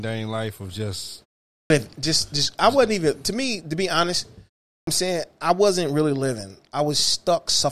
mundane life of just living. Just just I wasn't even to me, to be honest, you I'm saying? I wasn't really living. I was stuck